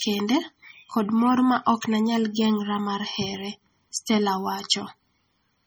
makende kod mor maoknanyal geng'ra mar here, Stella wacho.